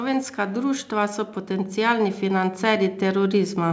slovenska društva so potencialni financerji terorizma.